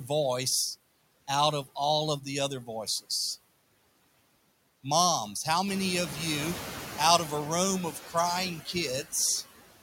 voice out of all of the other voices. Moms, how many of you out of a room of crying kids